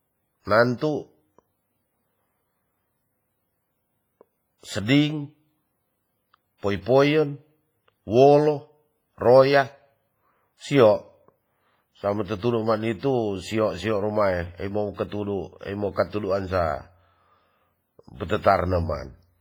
nantu, seding poi poyon, wolo, roya, sio. same tutudung wa nitu sio sio rumae i bou ketudu i moka tuduansa petetar neman